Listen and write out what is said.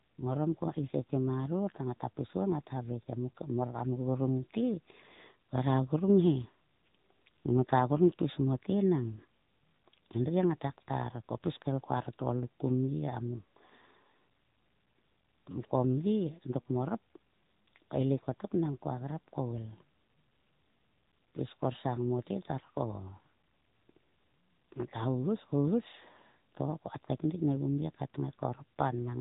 Ngorom keis tete marot ngata pis kuon ngata havei te morkam gugrung te. Khera grung he, ngota grung pis mote nang, endri ngata ktar. Ko pis kael koaro tgoluk kum ye kam. Mko mye dok kmorop, kaelik kotok nang koa grap koul. Pis korsang mote, koa terko. Ngata huhus to ko kat kainik ngaigu mye kat kngai korop. Kpaal mang